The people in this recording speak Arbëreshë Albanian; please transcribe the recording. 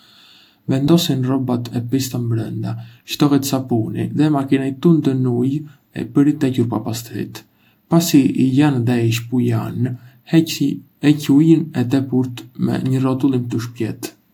Vendosen rrobat e pista brënda, shtohet sapuni, dhe makina i lëviz në ujë për të hequr papastërtitë. Pasi i lan dhe i shpëlan, heq ujin e tepërt me një rrotullim të shpejtë.